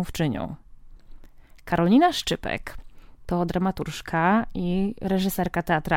rozmówczynią. Karolina Szczypek to dramaturżka i reżyserka teatralna,